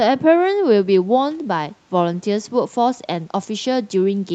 the apparel will be worn by volunteers workforce and official during